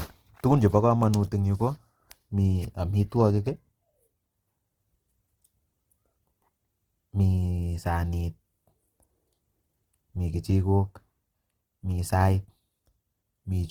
Tugun chebo komonut en yu komiten amitwogiik, mi saniit ,mi kechikoik, mi